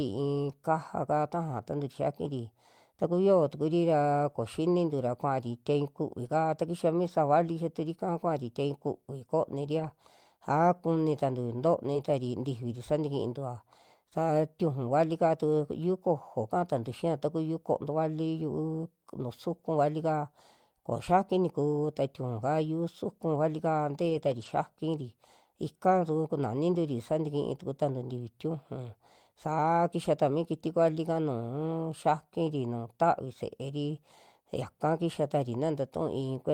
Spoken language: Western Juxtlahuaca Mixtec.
i'i kaja'ka taja tanturi xiakiri, taku yoo tukuri ra koo xinintu ra kuari tiañu kuuvi kaa, takixa mi sa'a vali kixa turika kuaari tiañu kuvi kooniria aa kunitantu ntooni tari ntifiri sa takiintua, sa tiunju vali'ka tu yu'u kojo kaa tantu yu'u konto vali, yu'u nuu suku vali'ka koo xiaki tikuu ta tiunju'ka, tu\a yu'u suku vali'ka te'etari xiakiri ika su kunaninturi sa tikii tukutantu ntifi tiunju, saa kixa tami kiti kuali'ka nu'u xiakiri, nuu taviri se'eri yaka kixa tari na tatu'ui